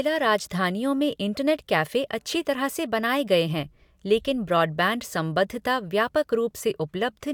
जिला राजधानियों में इंटरनेट कैफ़े अच्छी तरह से बनाए गए हैं, लेकिन ब्रॉडबैंड संबद्धता व्यापक रूप से उपलब्ध